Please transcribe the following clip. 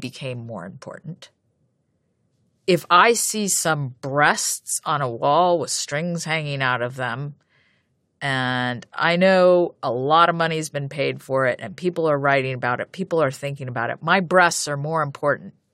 became more important. If I see some breasts on a wall with strings hanging out of them, and I know a lot of money has been paid for it, and people are writing about it, people are thinking about it. My breasts are more important